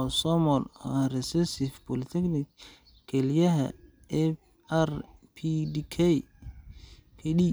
Autosomal recessive polycystic kelyaha (ARPKD)